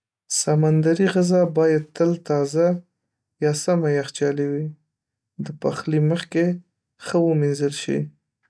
.سمندري غذا باید تل تازه یا سمه یخچالي وي، د پخلي مخکې ښه ومینځل شي،